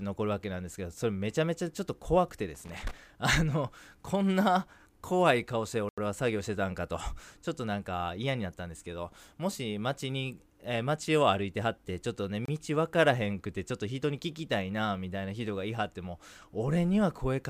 残るわけなんですけど、それめちゃめちゃちょっと怖くてですね、あの、こんな、怖い顔して俺は作業してたんかと、ちょっとなんか嫌になったんですけど、もし街にえー、街を歩いてはって、ちょっとね、道分からへんくて、ちょっと人に聞きたいな、みたいな人がいはっても、俺には声か